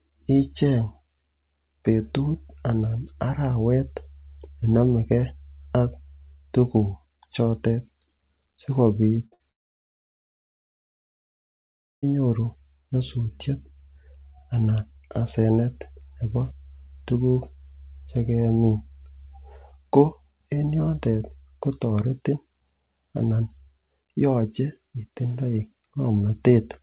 icheng' petut anan arawet ne name gei ak tuguchotet asikopit komenyoru nyasutiet anan ko asenet nepo tuguk che kemin ko en yotet ko taretin anan yache itindai ng'amnatet